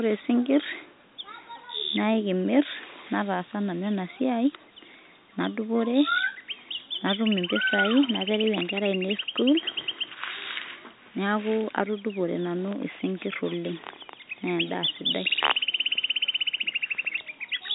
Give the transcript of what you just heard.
Ore sinkirr naakee kimir nataasa nanu ena siai nadupore, natum mpisai naterewue nkera ainei sukuul, neeku atudupore nanu sinkirr oleng' naa endaa sidai.